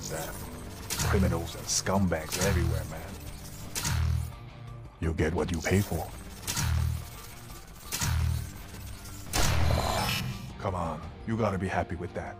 with that. Criminals and scumbags everywhere, man. You get what you pay for. Come on, you gotta be happy with that.